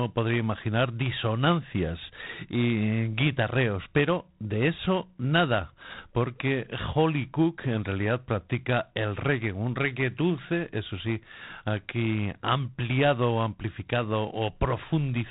podría imaginar disonancias y eh, guitarreos, pero de eso nada, porque Holly Cook en realidad practica el reggae, un reggae dulce, eso sí, aquí ampliado, amplificado o profundizado